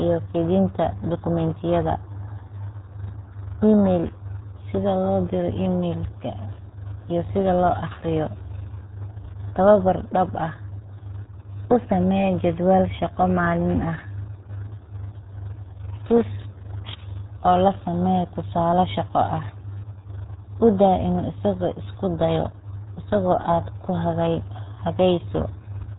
iyo keydinta documentiyada. Email, sidha lodira emailka iyo sidha loo aqriyo , tawabar dab ah u samey jedwaal shaqo maalin ah, tus o lasamee jedwal tusale shaqo ah u daa inu asaga isku dayo asago aad ku hageyso .